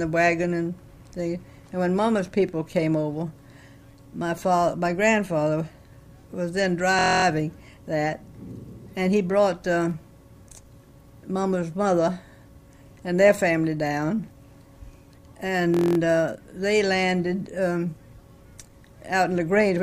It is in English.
the wagon and they and when Mama's people came over, my father, my grandfather, was then driving that, and he brought uh, Mama's mother and their family down, and uh, they landed um, out in the Grange